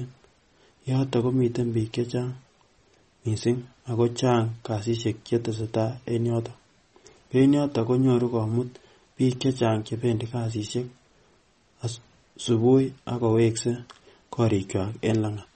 Yoton komiten biik che chang mising ago chang kasisiek che tesetai en yoton. Eng yoton konyalu komut biik che chang chependi kasisiek uh!, asupui ak kowekse korikwak en langat